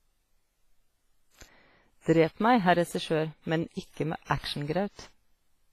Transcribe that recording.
Drep meg, herr regissør, men ikke med actiongraut.